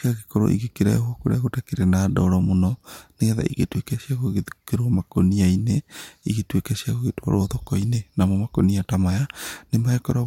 Cigagĩkorwo igĩkĩrehwo kũrĩa gũtakĩrĩ na ndooro mũno, nĩ getha igĩtwĩke cia gũgĩthukĩruo makũniainĩ, igĩtwĩke cia gũgĩgĩtwarwo thoko-inĩ. Namo makũnia ta maya nĩ magikoraguo